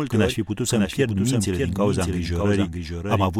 multe ori, când aș fi putut să-mi pierd mințile din cauza îngrijorării,